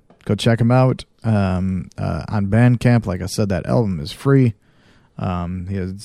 go check him out. Um, uh, on Bandcamp, like I said, that album is free. Um, he has